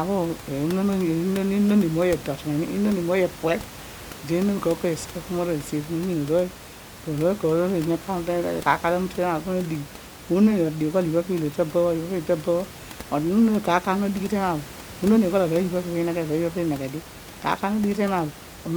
bho eedi enon mooy edot meni, eedi inon mooy epure, eedi enon kooy kooy esighe kooy kooy omo, arooy oyiin, ka arooy karooy olo eedi no pam te ema bho, mem node marindighi unon oghoh ibha pilo tibha aru molo kar lear olo nodighi teema bho unon io okhol arooy ibha bho pi ineghe arooy ibha bho pibhi ineghe dio kar kar olo nodigh tema bho